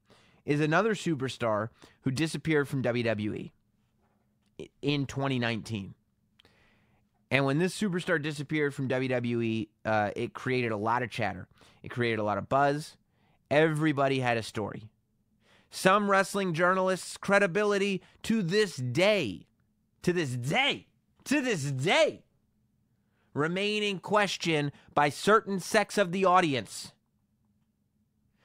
is another superstar who disappeared from WWE in 2019. And when this superstar disappeared from WWE, uh, it created a lot of chatter. It created a lot of buzz. Everybody had a story. Some wrestling journalists' credibility to this day, to this day, to this day, remain in question by certain sects of the audience